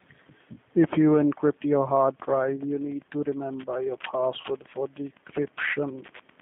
If you encrypt your hard drive you need to remember your password for decryption.